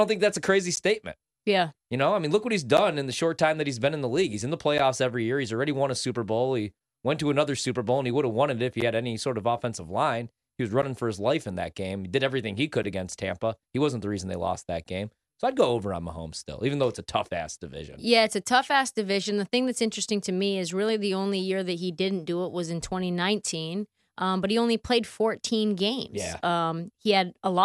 don't think that's a crazy statement. Yeah. You know, I mean, look what he's done in the short time that he's been in the league. He's in the playoffs every year. He's already won a Super Bowl. He went to another Super Bowl, and he would have won it if he had any sort of offensive line. He was running for his life in that game. He did everything he could against Tampa. He wasn't the reason they lost that game. So I'd go over on Mahomes still, even though it's a tough ass division. Yeah, it's a tough ass division. The thing that's interesting to me is really the only year that he didn't do it was in 2019. Um, but he only played 14 games. Yeah. Um, he had a lot